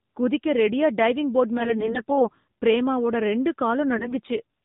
குதிக்க ரெடியா diving board மேல நின்னப்போ பிரேமாவோட ரெண்டு காலும் நடுங்கிச்சு.